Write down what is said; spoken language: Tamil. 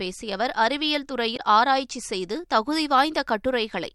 பேசிய அவர் அறிவியல் துறையில் ஆராய்ச்சி செய்து தகுதி வாய்ந்த கட்டுரைகளை